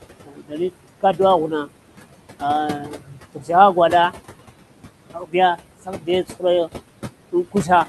ŋndali kaduwa ghuna, ah tuk-sheha gwaɗa, ahdiya sə ahdiye tsuh-rayoon aŋ kussa